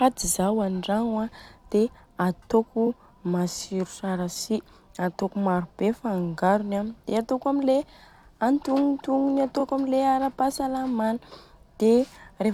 paty zaho an-dragno an dia atôko matsiro tsara si, atôko maro be fangarony an dia atôko am le antognontognony atôko amin'le ara-pahasalamana an. Dia